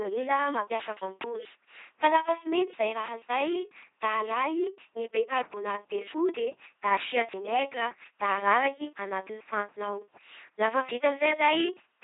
mila mapiasa ventouse, fa lafa tsy mety zay raha zay da alay ny be karibonaty de sody e da asia vinegra da araraky anatin'ny fantina ao. Lafa vita amin'izay zay